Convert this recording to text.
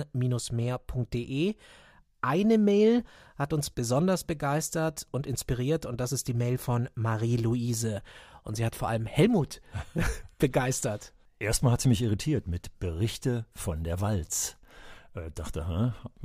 mehrde Eine Mail hat uns besonders begeistert und inspiriert und das ist die Mail von Marie-Louise. Und sie hat vor allem Helmut begeistert. Erstmal hat sie mich irritiert mit Berichte von der Walz. Ich äh, dachte, hä?